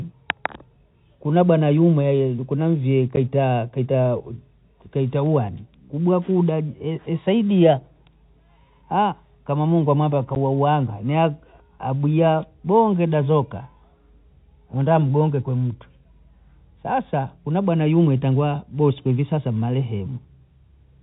kuna dana yunwa kuna mvyee kaitaa kaita kaita uwani kubwa kuda die saidia kama munga haya mambo akauwa uwana mia abiya bonge dazoka nenda mbonge kwa mtu, sasa kuna bwana yunwe taingwa bosi kwa hivi sasa ni marehemu,